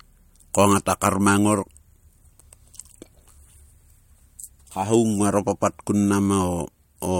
ko ngata kar mang ngor, hahoung ngua no papat kun mnam o